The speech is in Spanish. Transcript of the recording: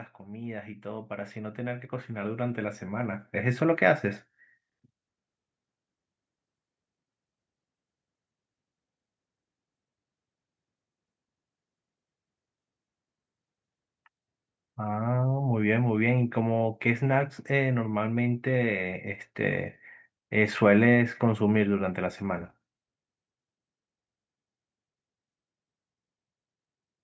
las comidas y todo, para así no tener que cocinar durante la semana. ¿Es eso lo que haces? Ah, muy bien, muy bien. ¿Y como qué snacks eh, normalmente este, eh, sueles consumir durante la semana?